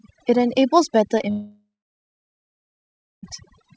it enables better